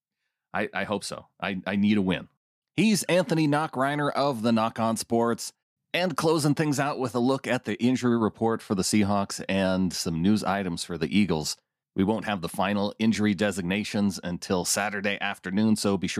I, I hope so. I, I need a win. He's Anthony Nachreiner of the Nach On Sports. And closing things out with a look at the injury report for the Seahawks and some news items for the Eagles. We won't have the final injury designations until Saturday afternoon, so be sure